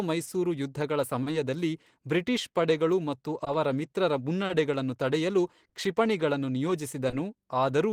ಮೈಸೂರು ಯುದ್ಧಗಳ ಸಮಯದಲ್ಲಿ ಬ್ರಿಟಿಷ್ ಪಡೆಗಳು ಮತ್ತು ಅವರ ಮಿತ್ರರ ಮುನ್ನಡೆಗಳನ್ನು ತಡೆಯಲು ಕ್ಷಿಪಣಿಗಳನ್ನು ನಿಯೋಜಿಸಿದನು, ಆದರೂ